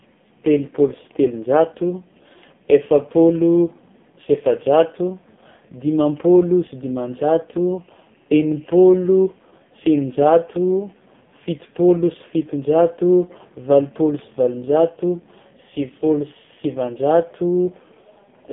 telopôlo sy telonjato, efapôlo sy efajato, dimampôlo sy dimanjato, enimpôlo sy eninjato, fitopôlo sy fitonjato, valopôlo sy valonjato, sivifôlo sy sivanjato,